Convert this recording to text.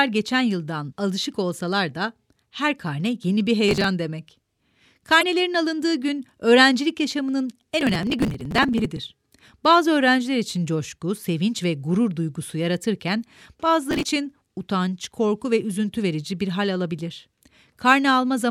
geçen yıldan alışık olsalar da her karne yeni bir heyecan demek. Karnelerin alındığı gün öğrencilik yaşamının en önemli günlerinden biridir. Bazı öğrenciler için coşku, sevinç ve gurur duygusu yaratırken bazıları için utanç, korku ve üzüntü verici bir hal alabilir karne alma